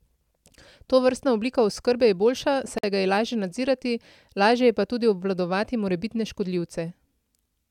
Tovrstna oblika oskrbe je boljša, saj ga je lažje nadzirati, lažje je pa tudi obvladovati morebitne škodljivce.